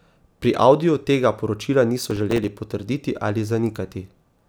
Pri Audiju tega poročila niso želeli potrditi ali zanikati.